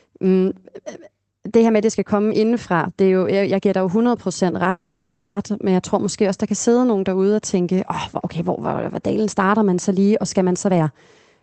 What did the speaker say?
mm, det her med, at det skal komme indenfra, det er jo, jeg, jeg giver dig jo 100% ret, men jeg tror måske også, der kan sidde nogen derude og tænke, oh, okay, hvor, hvor, hvor dalen starter man så lige, og skal man så være